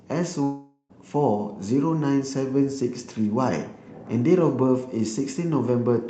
S four zero nine seven six three Y and date of birth is sixteen November